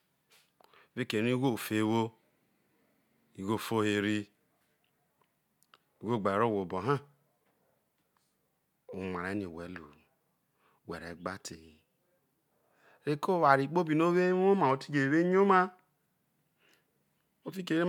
fikiere ugho o fo ewo, ugho fo oheri ugho gbero owhe obo ha oma re̱ kpobi no̱ o wo ewoma oti je wo eyoma so fiki ere